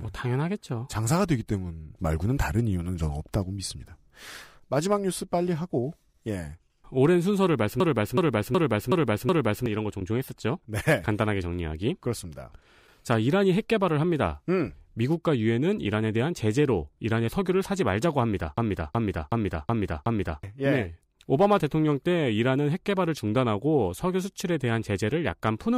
뭐 당연하겠죠. 장사가 되기 때문 말고는 다른 이유는 저는 없다고 믿습니다. 마지막 뉴스 빨리 하고 예. 오랜 순서를 이런 거 종종 했었죠. 네. 간단하게 정리하기. 그렇습니다. 자, 이란이 핵 개발을 합니다. 음. 미국과 유엔은 이란에 대한 제재로 이란의 석유를 사지 말자고 합니다. 예. 네. 오바마 대통령 때 이란은 핵 개발을 중단하고 석유 수출에 대한 제재를 약간 푸는